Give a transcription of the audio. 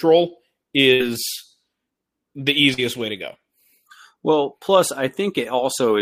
neutral is the easiest way to go. Well, plus, I think it also